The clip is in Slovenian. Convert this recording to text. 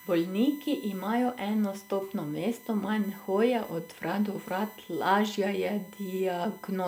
Bolniki imajo eno vstopno mesto, manj hoje od vrat do vrat, lažja je diagnostika.